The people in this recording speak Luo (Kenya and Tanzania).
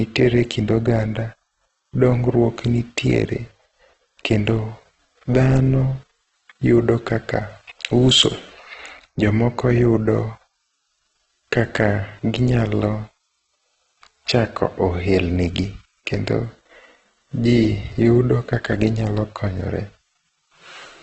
nitiere e kind oganda, dongruok nitiere kendo dhano yudo kakak uso, jomoko yudo kaka ginyalo chako ohelnigi, kendo jii yudo kaka ginyalo konyre.